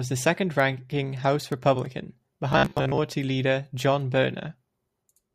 was the second-ranking House Republican, behind Minority Leader John Boehner.